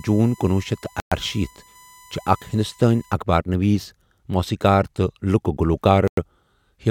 جوٗن کُنوُہ شیتھ تہٕ ارشیٖتھ چھِ اَکھ ہِنٛدوستٲنی اخبار نویٖس، موٗسیٖکار تہٕ لُکہٕ گلوٗکار